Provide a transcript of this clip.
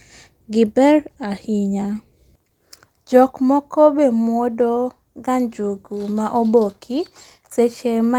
giber ahinya. Jokmoko be muodoga njugu maoboki seche